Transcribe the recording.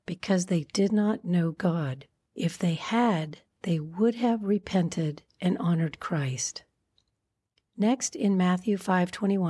because they did not know God. If they had, they would have repented and honored Christ. Next, in Matthew 5:21,